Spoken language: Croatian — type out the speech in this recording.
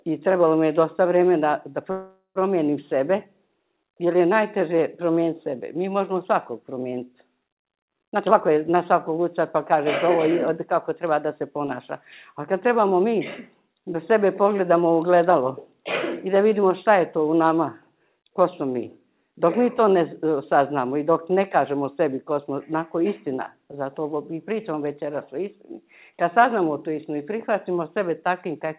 i trebalo mi je dosta vremena da promijenim sebe, jer je najteže promijeniti sebe. Mi možemo svakog promijeniti. Znači, lako je na svakog luca pa kaže ovo i kako treba da se ponaša. Ali kad trebamo mi da sebe pogledamo u gledalo i da vidimo šta je to u nama, ko smo mi. Dok mi to ne e, saznamo i dok ne kažemo sebi ko smo, onako istina, zato i pričamo večeras o istini, kad saznamo tu istinu i prihvatimo sebe takvim kakvi